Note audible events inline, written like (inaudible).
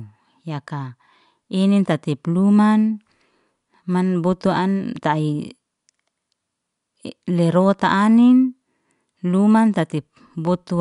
yaka inen ta tep luman man botu'an tai (hesitation) lerohu ta anin, luman ta tip botwam,